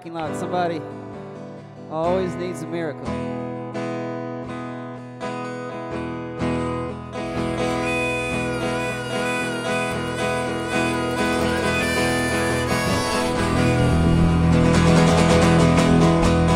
lot, somebody always needs a miracle.